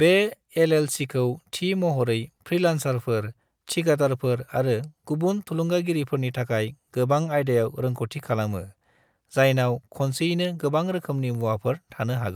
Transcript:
बे एल.एल.सी.खौ थि महरै फ्रीलान्सारफोर, थिखादारफोर आरो गुबुन थुलुंगागिरिफोरनि थाखाय गोबां आयदायाव रोंग'थि खालामो, जायनाव खनसेयैनो गोबां रोखोमनि मुवाफोर थानो हागौ।